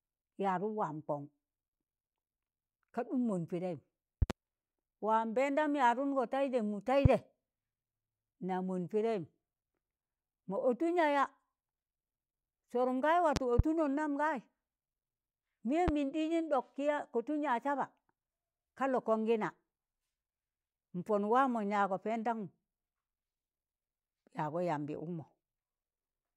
yaduk waam kọn, ka ɗụm mọn pịdẹịm, wam mbeẹndan yadọngọ tẹịzẹ mụ taize na mọn pịdẹịm, mọ ọtụn ya ya sọrụm gaị watụ ọtụnọun nam gaị, miyem mịm ɗijin ɗok ki ya kottun yaz saba, ka lọkọn gị na, npọnụk waam mọn yagọ pẹndagụm yagọ yambị ụkmọ,